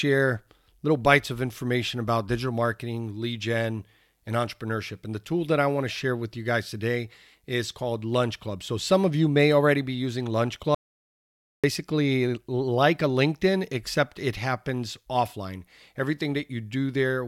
share little bites of information about digital marketing, lead gen, and entrepreneurship. And the tool that I want to share with you guys today is called Lunch Club. So some of you may already be using Lunch Club. basically like a LinkedIn, except it happens offline. Everything that you do there